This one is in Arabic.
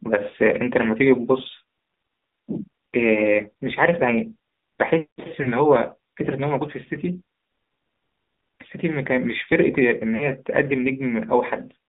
بس انت لما تيجي تبص إيه مش عارف يعني بحس ان هو فكره ان هو موجود في السيتي السيتي ما كان- مش فرقه ان تقدم نجم اوحد